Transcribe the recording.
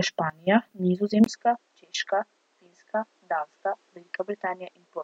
Španija, Nizozemska, Češka, Finska, Danska, Velika Britanija in